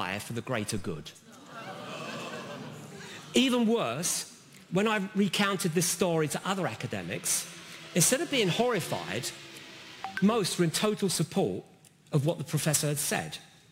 for the greater good. Even worse, when I recounted this story to other academics, instead of being horrified, most were in total support of what the professor had said.